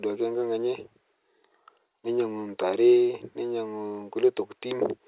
nkang enye neyangu ntare nenyangu nkule tokitin